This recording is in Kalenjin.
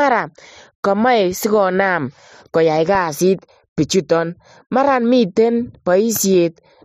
komara komoe sikonam koyai kasit bichuton, maran miten boishet